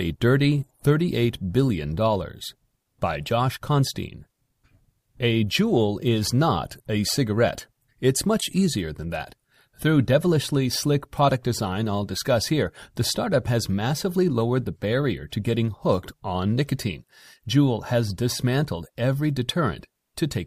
a Dirty $38 Billion by Josh Constine. A Juul is not a cigarette. It's much easier than that. Through devilishly slick product design I'll discuss here, the startup has massively lowered the barrier to getting hooked on nicotine. Juul has dismantled every deterrent to taking